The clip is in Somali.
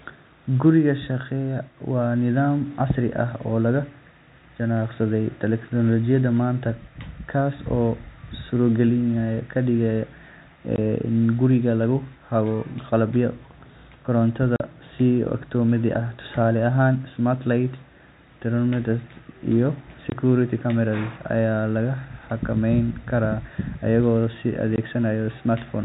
Guriga shaqeeya waa nidaam casri ah oo la jaanqaadaya teknoolojiyadda maanta, kaas oo suurtagal ka dhigaya in guriga lagu hago qalabka korontada si otomaatig ah. Tusaale ahaan, smart lights, thermostats iyo security cameras ayaa la xakameyn karaa iyadoo la adeegsanayo smartphone